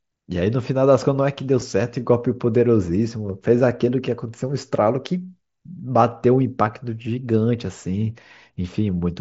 E aí, no final das contas, não é que deu certo, e o Poderosíssimo. Fez aquilo que aconteceu um estralo que bateu um impacto gigante, assim. Enfim, muito